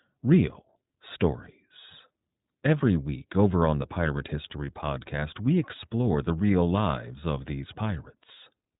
real stories? Every week over on the Pirate History Podcast, we explore the real lives of these pirates